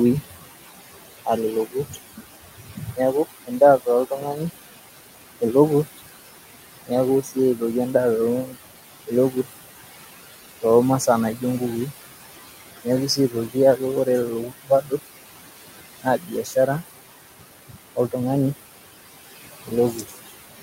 a lelo kurt. Neeku endaa toltung'ani lelo kurt neeku sii endaa aitoki lelo kur too masaa naijo nkukui. Neeku sii aitoki ore lelo kurt bado naa biashara oltung'ani lelo kurt.